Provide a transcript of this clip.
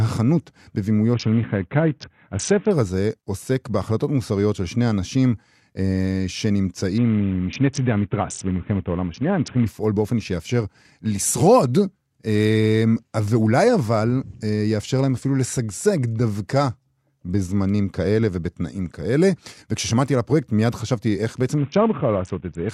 החנות בבימויו של מיכאל קייט. הספר הזה עוסק בהחלטות מוסריות של שני אנשים. אה, שנמצאים משני צידי המתרס במלחמת העולם השנייה, הם צריכים לפעול באופן שיאפשר לשרוד, אה, ואולי אבל אה, יאפשר להם אפילו לשגשג דווקא בזמנים כאלה ובתנאים כאלה. וכששמעתי על הפרויקט מיד חשבתי איך בעצם אפשר בכלל לעשות את זה, איך